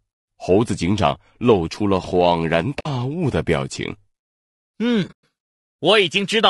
猴子警长露出了恍然大悟的表情。嗯，我已经知道